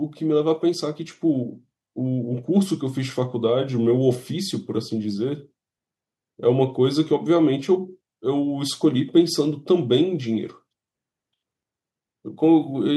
o que me leva a pensar que, tipo, o, o curso que eu fiz de faculdade, o meu ofício, por assim dizer, é uma coisa que, obviamente, eu, eu escolhi pensando também em dinheiro. Com-